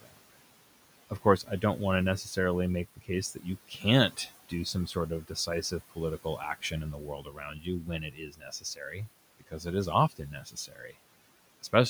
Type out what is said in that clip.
that. Of course, I don't want to necessarily make the case that you can't do some sort of decisive political action in the world around you when it is necessary, because it is often necessary, especially